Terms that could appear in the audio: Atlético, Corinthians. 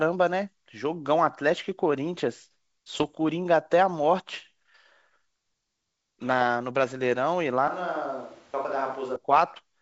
caramba, né? Jogão Atlético e Corinthians. Sou coringa até a morte na, no Brasileirão e lá na Toca da Raposa 4.